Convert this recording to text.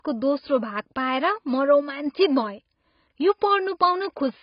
दोस्रो भाग पाएर म रोमाञ्चित भएँ। यो पढ्नु पाउनु